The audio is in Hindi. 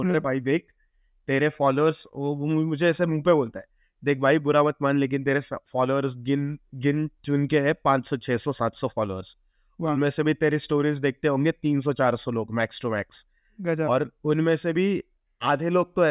रहे हाँ। भाई देख तेरे फॉलोअर्स वो मुझे ऐसे मुंह पे बोलता है देख भाई बुरा मत मान लेकिन तेरे फॉलोअर्स गिन गिन चुन के है पाँच सौ छः सौ सात सौ फॉलोअर्स उनमें से भी तेरी स्टोरीज देखते होंगे तीन सौ चार सौ लोग मैक्स टू मैक्स और उनमें से भी आधे लोग तो